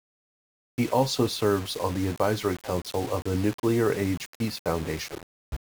He also serves on the Advisory Council of the Nuclear Age Peace Foundation.